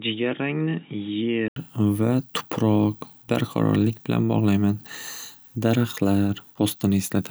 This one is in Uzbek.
Jigarrangni yer va tuproq barqarorlik bilan bog'layman daraxtlar po'stini eslatadi.